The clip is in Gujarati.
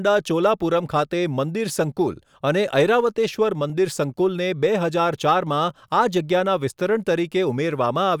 ચોલાપુરમ ખાતે મંદિર સંકુલ અને ઐરાવતેશ્વર મંદિર સંકુલને બે હજાર ચારમાં આ જગ્યાના વિસ્તરણ તરીકે ઉમેરવામાં